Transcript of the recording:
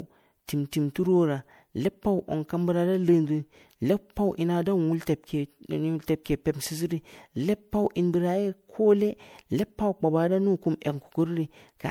timtim tu ruu wor raa, leb pauw zong kam beu raa da leun dii, leb ina dau nwul tebke-tebke pepm sisii rii, leb pauw in beuraa yee koole, leb pauw kpoobaa da nuu kum egm keu keuru rii, keu